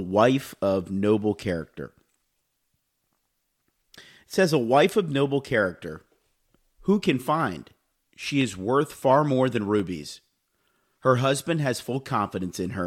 wife of noble character. It says, A wife of noble character, who can find? She is worth far more than rubies. Her husband has full confidence in